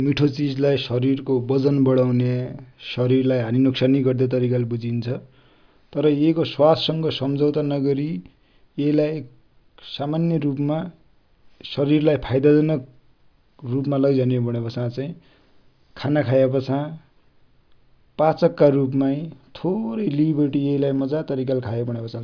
मिठो चिज लाइ सरिर को वजन बडउने, शरिर लाइ हानि नोक्सनि गर्ने रुप माइ बुझिन्छ्। तर यै को स्वाद सङ सम्झौता नगरि यै लाइ एक सामान्य रुप मा सरिर लाइ फाइदाजनक रुप मा लैझान्या हो, भनेपछा चाइ खाना खाया पछा पाचक का रुप माइ थोरै लीबटी यै लाइ मजा तरिका ले खायो भन्यापछा